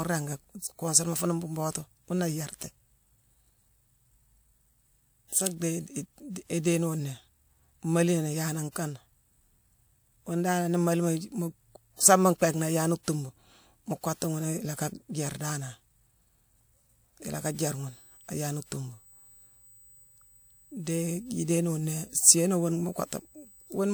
ringi-nkoosanama fuune mbootu ghuuna ayéérti. Sa dhééye dii-i-idéénowu nnéé: maaliyonowu, yaana kane. Wuune danane nii maalima-yick-mu-saama mbhééck nangh a yaane thuumma, mu kottu ghuni ilacka jéér danane. Ilacka jéér ghune a yaane thuumma. Dii idéénowu nnéé siiyooma wuune mu kottu wuune